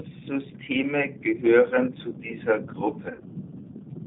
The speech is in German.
gehören zu dieser Gruppe.